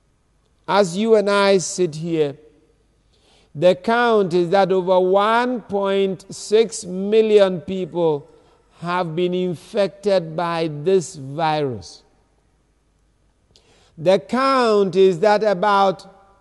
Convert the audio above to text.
As you and I sit here, the count is that over 1.6 million people have been infected by this virus. The count is that about,